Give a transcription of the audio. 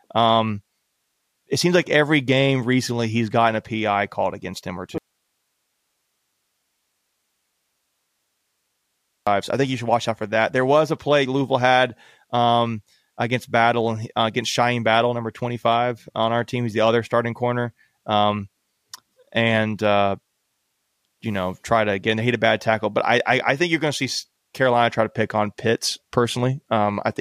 Um, it seems like every game recently he's gotten a PI called against him or two. drives. I think you should watch out for that. There was a play Louisville had. Um, against Battle and uh, against Shyheim Battle, number 25 on our team. He's the other starting corner. Um, and, uh, you know, try to again hit a bad tackle. But I, I, I think you're going to see Carolina try to pick on Pitts personally. Um, I think